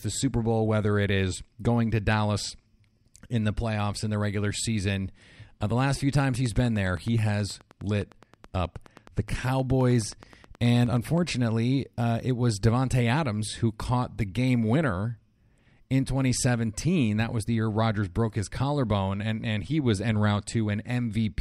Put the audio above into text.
the Super Bowl, whether it is going to Dallas in the playoffs in the regular season, uh, the last few times he's been there, he has lit up the Cowboys. And unfortunately, uh, it was Davante Adams who caught the game winner in 2017, that was the year Rodgers broke his collarbone, and, and he was en route to an MVP